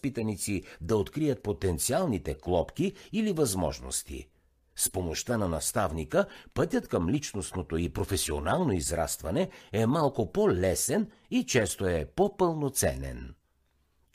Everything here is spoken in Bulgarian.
възпитаници да открият потенциалните клопки или възможности – с помощта на наставника, пътят към личностното и професионално израстване е малко по-лесен и често е по-пълноценен.